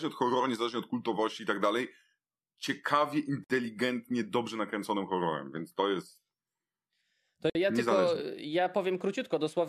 od horroru, niezależnie od kultowości i tak dalej, ciekawie, inteligentnie, dobrze nakręconym horrorem, więc to jest. To ja tylko, ja powiem króciutko dosłownie,